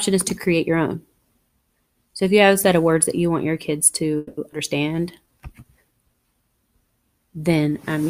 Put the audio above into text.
option is to create your own. So if you have a set of words that you want your kids to understand, then um,